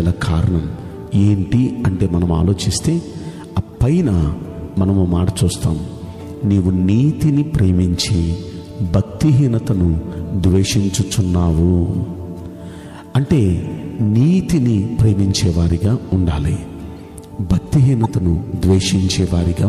గల కారణం ఏంటి అంటే మనం ఆలోచిస్తే ఆ పైన మనము మాట చూస్తాం నీవు నీతిని ప్రేమించి భక్తిహీనతను ద్వేషించుచున్నావు అంటే నీతిని ప్రేమించేవారిగా ఉండాలి భక్తిహీనతను ద్వేషించేవారిగా